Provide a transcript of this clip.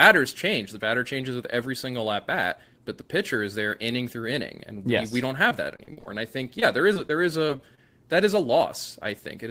batters change. The batter changes with every single at bat but the pitcher is there inning through inning, and we, yes. we don't have that anymore. And I think yeah, there is a, there is a that is a loss. I think it